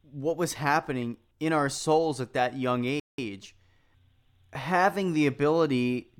what was happening in our souls at that young age, having the ability